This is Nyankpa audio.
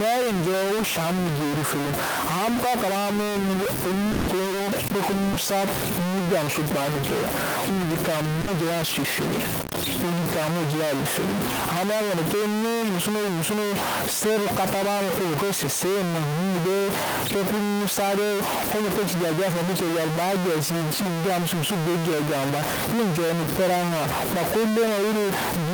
ya iri enjɔ waa shaŋ mu we ogyɛru efelem amma mu yakama okpe ku li no sat mu yi egya mu soo kpa onumpɔ o woo yika mu mu je ed'asu eferem o woo yika mu mu je ed'alum eferem amma mu ya vɛ endeke mu xsono set kata ba mu ko go ovɛ set eset mu onyi u dei okpe li ko lo sat dei ko mu ko eŋke egya gya eferem ko mu xso gya dei ba egyɛi egap mu ba iri no pɛt aŋa kuma ko ele nɛ iri mbi